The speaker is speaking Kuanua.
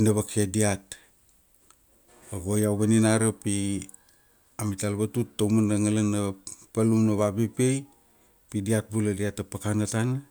vake diat. Ma go iau vaninara pi amital vatut taumana ngala na, papalum na vapipia pi diat bula diata pakana tana,